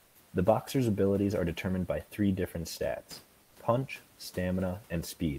The boxer's abilities are determined by three different stats; punch, stamina, and speed.